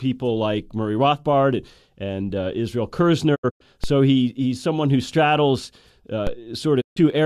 people like Murray Rothbard and uh, Israel Kirzner. So he, he's someone who straddles uh, sort two